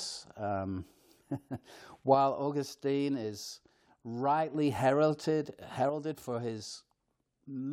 Um, while Augustine is rightly heralded, heralded for his